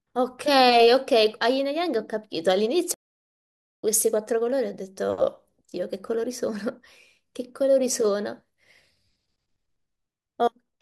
Ok, ok, a Yin e Yang ho capito. All'inizio questi quattro colori ho detto, "Oh, Dio, che colori sono? Che colori sono? Ok,